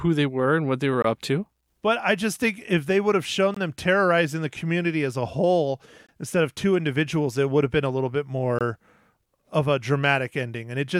who they were and what they were up to. But I just think if they would have shown them terrorizing the community as a whole instead of two individuals, it would have been a little bit more of a dramatic ending. And it just